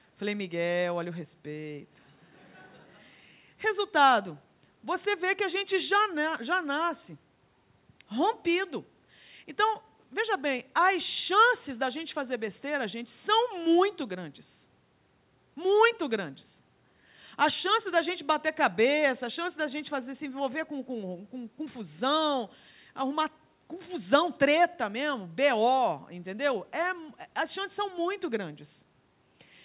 Falei, Miguel, olha o respeito. Resultado: você vê que a gente já, na, já nasce rompido. Então, veja bem, as chances da gente fazer besteira, gente, são muito grandes. Muito grandes. A chance da gente bater cabeça, a chance da gente fazer se envolver com, com, com confusão, arrumar confusão, treta mesmo, BO, entendeu? É, as chances são muito grandes.